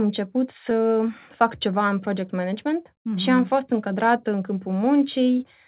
început să fac ceva în project management mm-hmm. și am mm-hmm. fost încadrată în câmpul muncii